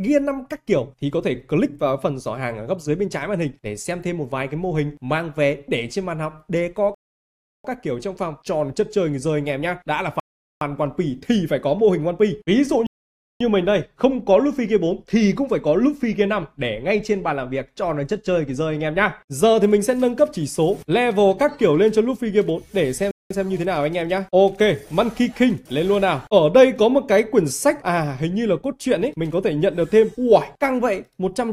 Gear 5 các kiểu thì có thể click vào phần giỏ hàng ở góc dưới bên trái màn hình để xem thêm một vài cái mô hình mang về để trên màn học để có các kiểu trong phòng tròn chất chơi người rơi anh em nhá đã là fan One Piece thì phải có mô hình One Piece ví dụ như mình đây không có Luffy Gear 4 thì cũng phải có Luffy Gear 5 để ngay trên bàn làm việc tròn chất chơi người rơi anh em nhá giờ thì mình sẽ nâng cấp chỉ số level các kiểu lên cho Luffy Gear 4 để xem xem như thế nào anh em nhá ok monkey king lên luôn nào ở đây có một cái quyển sách à hình như là cốt truyện ấy mình có thể nhận được thêm ui, căng vậy 100